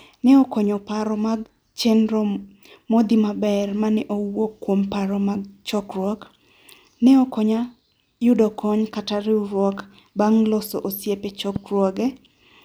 Ne okonyo paro mag chenro modhi maber mane owuok kuom paro mar chokruok. Ne okonya yudo kony kata riwruok bang' loso osiepe chokruoge,